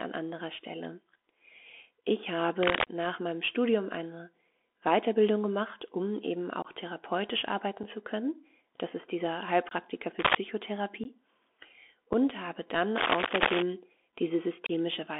an anderer Stelle. Ich habe nach meinem Studium eine Weiterbildung gemacht, um eben auch therapeutisch arbeiten zu können. Das ist dieser Heilpraktiker für Psychotherapie. Und habe dann außerdem diese systemische